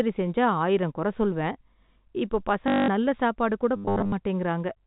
செஞ்சா ஆயிரம் கொற சொல்வேன், இப்ப பசங்க நல்ல சாப்பாடு கூட போட மாட்டேங்கிறாங்க.